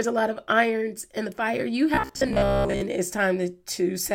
a lot of irons in the fire, you have to know when it's time to, to